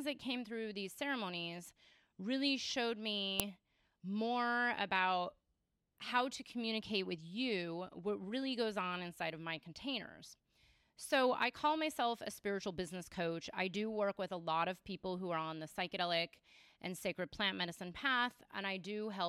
that came through these ceremonies really showed me more about how to communicate with you what really goes on inside of my containers. So, I call myself a spiritual business coach. I do work with a lot of people who are on the psychedelic and sacred plant medicine path, and I do help